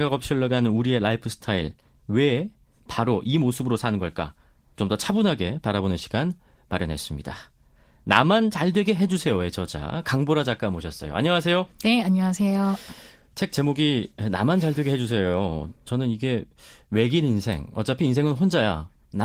없이 흘러가는 우리의 라이프 스타일, 왜 바로 이 모습으로 사는 걸까? 좀 더 차분하게 바라보는 시간 마련했습니다. 나만 잘 되게 해주세요의 저자 강보라 작가 모셨어요. 안녕하세요. 네, 안녕하세요. 책 제목이 나만 잘 되게 해주세요. 저는 이게 외길 인생. 어차피 인생은 혼자야.